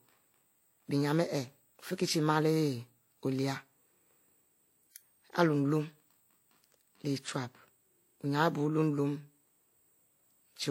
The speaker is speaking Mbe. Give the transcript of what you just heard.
nyiam ari benyiam ari